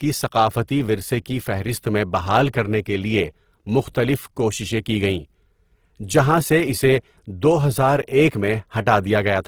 کی ثقافتی ورثے کی فہرست میں بحال کرنے کے لیے مختلف کوششیں کی گئیں جہاں سے اسے دو ہزار ایک میں ہٹا دیا گیا